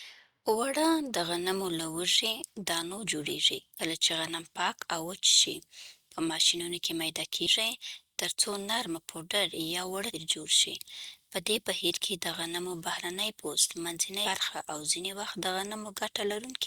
وړه د غنمو له وږي دانو جوړېږي. کله چې غنم پاک او وچه شي، په ماشینونو کې میده کېږي تر څو نرمه پوډر یا اوړه ترې جوړ شي. په دې بهیر کې د غنمو بهرنی پوست، منځنی برخه، او ځینې وخت د غنمو ګټه لرونکی